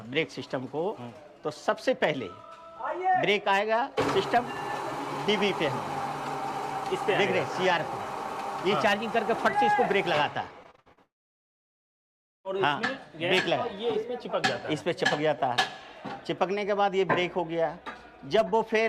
Brake system को हाँ। तो सबसे पहले ब्रेक आएगा सिस्टम डीबी पे हम इस पे देख रहे सी आर पे ये हाँ। चार्जिंग करके फट से इसको ब्रेक लगाता है और हाँ, इसमें ब्रेक लगा ये इसमें चिपक जाता है इस पे चिपक जाता है चिपकने के बाद ये ब्रेक हो गया जब वो फिर